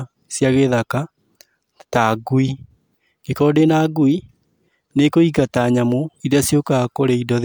cia gĩthaka ta ngui. Angĩkorwo ndĩna ngui nĩikũingata nyamũ irĩa ciũkaga kũrĩa indo